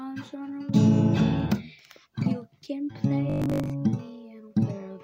I'm son You can play with me and care